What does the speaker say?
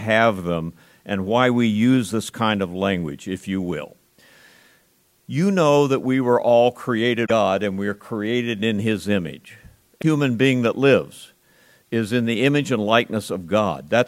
have them and why we use this kind of language, if you will. You know that we were all created God and we are created in His image. human being that lives is in the image and likeness of God. That's